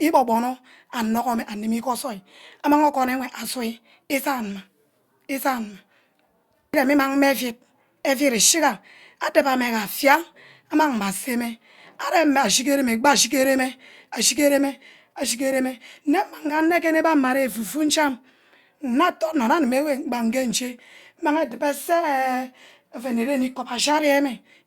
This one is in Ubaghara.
ibonor-bornor anugur meh animi gur osoil, amang ogun nemeh asuyi isan-meh, isan-mah, eremi imang meh euid, euid isihiga, ademeh gah afia amang meh aseme, aremeh ashigere agbor ashigere-meh, asjigere meh, ashigereh meh me nga anogene gba arear fufu njam, nnor utonor nne anim ewe gbange njee, mmang edubor eseh ouen-neh ren ekubor ashi ere